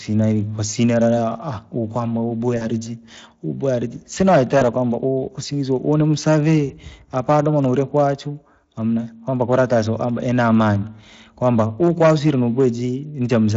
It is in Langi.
kusina kusina ukwamba uboyarajii, ubooyaraji! Sinayotera kwamba huu kasingiziwa uhuu ni msavii, hapana doma nauri kwacha, hanuna kwamba kula taso abe na amani. Ukwamba ukuasire noeboyeejii nijamazazii